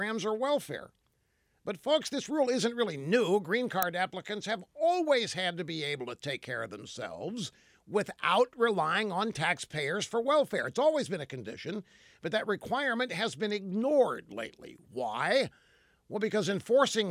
or welfare. But, folks, this rule isn't really new. Green card applicants have always had to be able to take care of themselves without relying on taxpayers for welfare. It's always been a condition, but that requirement has been ignored lately. Why? Well, because enforcing